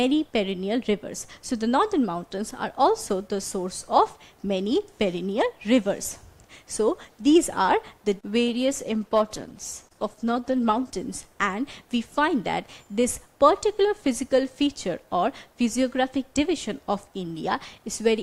many perennial rivers. So the northern mountains are also the source of many perennial rivers. So these are the various importance of northern mountains and we find that this particular physical feature or physiographic division of India is very